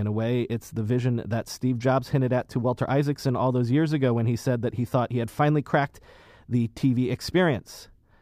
a way, it's the vision that Steve Jobs hinted at to Walter Isaacson all those years ago when he said that he thought he had finally cracked the TV experience.